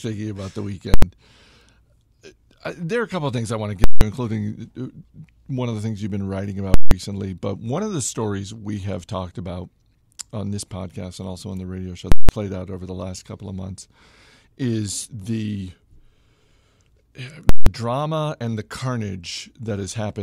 thinking about the weekend. Uh, uh, there are a couple of things I want to get including uh, one of the things you've been writing about recently. But one of the stories we have talked about on this podcast and also on the radio show played out over the last couple of months is the drama and the carnage that has happened